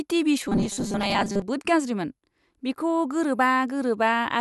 TV श'नि सुजुनाया जोबोद गाज्रिमोन। बिखौ गोरोबा गोरोबा